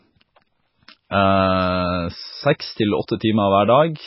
Seks til åtte timer hver dag.